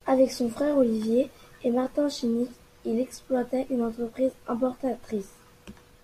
Avec son frère Olivier et Martin Chinic, il exploitait une entreprise importatrice.